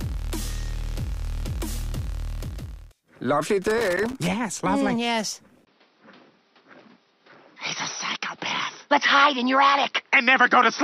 Lovely day. Yes, lovely. Mm, yes. He's a psychopath. Let's hide in your attic. And never go to